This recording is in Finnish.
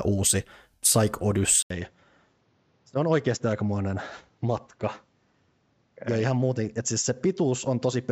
uusi Psych Odyssey, se on oikeasti aikamoinen matka ja ihan muuten, että siis se pituus on tosi